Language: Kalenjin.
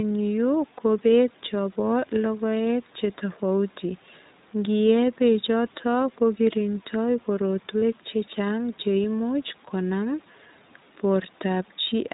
en yu ko beek chobo logoek che tafauti. Ngiye beechito ko kiringndoi korotwek che chang che imuch konam bortab chi